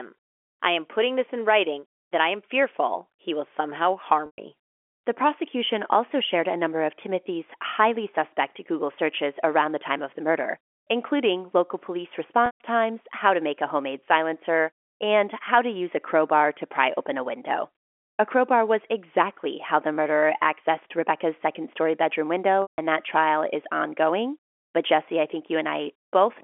I am putting this in writing that I am fearful he will somehow harm me. The prosecution also shared a number of Timothy's highly suspect Google searches around the time of the murder, including local police response times, how to make a homemade silencer, and how to use a crowbar to pry open a window. A crowbar was exactly how the murderer accessed Rebecca's second story bedroom window, and that trial is ongoing. But Jessie, I think you and I both